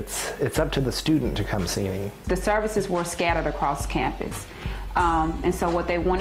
it's it's up to the student to come see me. The services were scattered across campus. Um, and so what they wanted